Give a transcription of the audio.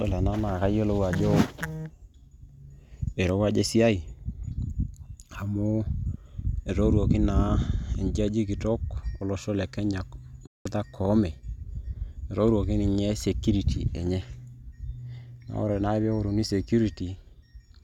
tenadol ena naa kayiolou ajo eirowuaja esiai amu etooruoki naa enjaji kitok olosho le Kenya, Martha Koome, etooruoki ninye sekiriti enye. Naa ore naa peeworuni sekiriti